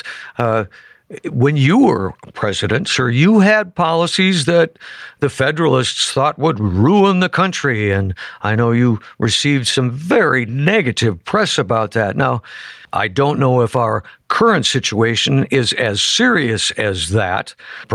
Uh, when you were president, sir, you had policies that the Federalists thought would ruin the country. And I know you received some very negative press about that. Now, I don't know if our current situation is as serious as that,